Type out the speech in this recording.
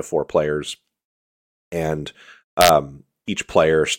four players and um, each player